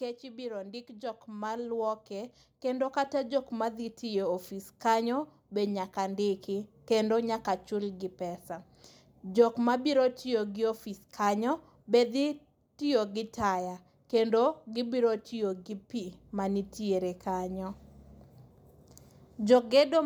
ibiro ndik jokma lwoke. Kendo kata jok ma dhi tiyo office kanyo be nyaka ndiki. Kendo nyaka chulgi pesa. Jok ma biro tiyo gi office kanyo, be dhi tiyo gi taya. Kendo gibiro tiyo gi pi manitiere kanyo. Jogedo